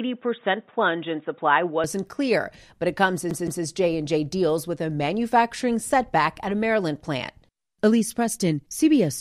80% plunge in supply wasn't clear, but it comes as J&J deals with a manufacturing setback at a Maryland plant. Elise Preston, CBS